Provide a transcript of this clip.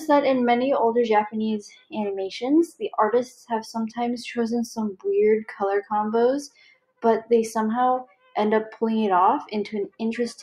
that in many older Japanese animations, the artists have sometimes chosen some weird color combos but they somehow end up pulling it off into an interesting